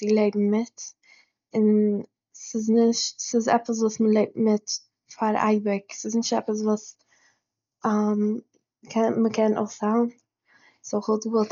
לעבן מיט, און ס'איז נישט- ס'איז עפעס וואס מ'לעבט מיט פאר אייביג, ס'איז נישט עפעס וואס מ'קען- מ'קען אויסהיילן, סו, איך וואלט געוואלט